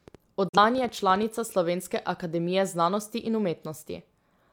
Od lani je članica Slovenske akademije znanosti in umetnosti.